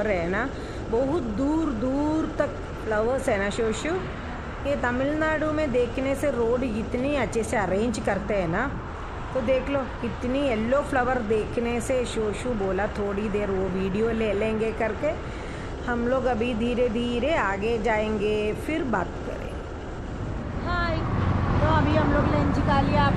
है ना बहुत दूर दूर तक फ्लावर्स है ना शोशु ये तमिलनाडु में देखने से रोड इतनी अच्छे से अरेंज करते हैं ना तो देख लो इतनी येल्लो फ्लावर देखने से शोशु बोला थोड़ी देर वो वीडियो ले लेंगे करके हम लोग अभी धीरे धीरे आगे जाएंगे फिर बात करें हाय तो अभी हम लोग लंच का लिया आप